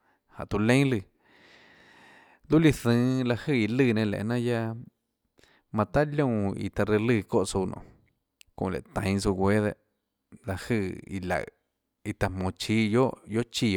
jánhå tiuã leínà lùã luâ líã zønå láhå jøè iã lùã nenã jnanà guiaâ manã tahà liónã iã taã reã lùãçóhã tsouã nonê çonã léhå tainå tsouã guéâ dehâ láhå jøè iã laùhå iã taã jmonå chíâ guiohà guiohà chíã